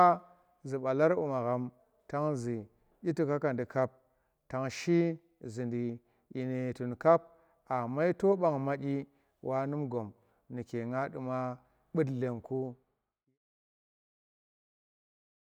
zu balar bu magham tang zu dyi inye tukadi kap tanshi zundi dyine tun kap a maito bang madiyi wa num gom nuke nga duma but klenku yang za nga nu ndola ba